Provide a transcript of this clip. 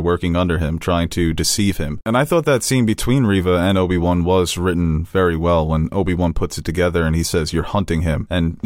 working under him, trying to deceive him. And I thought that scene between Reva and Obi Wan was written very well when Obi Wan puts it together and he says, "You're hunting him," and